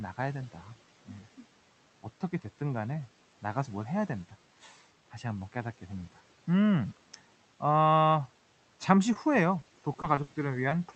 나가야 된다. 예. 어떻게 됐든 간에 나가서 뭘 해야 된다. 다시 한번 깨닫게 됩니다. 음, 어, 잠시 후에요. 북카 가족들을 위한